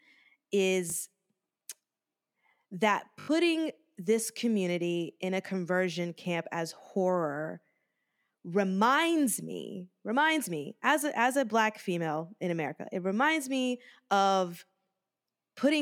is that putting this community in a conversion camp as horror reminds me reminds me as a, as a black female in America it reminds me of putting